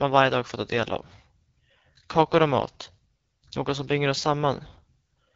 man varje dag får ta del av. Kakor och mat, något som binder oss samman